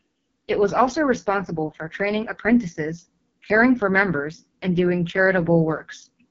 It was also responsible for training apprentices, caring for members and doing charitable works.